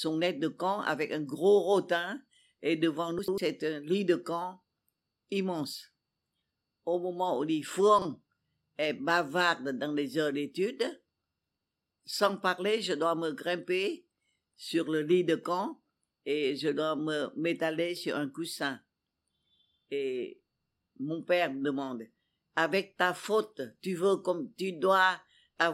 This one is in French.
son aide de camp, avec un gros rotin, et devant nous c'est un lit de camp immense. Au moment où les est bavarde dans les heures d'études, sans parler, je dois me grimper sur le lit de camp et je dois me m'étaler sur un coussin. Et mon père me demande, avec ta faute, tu veux comme, tu dois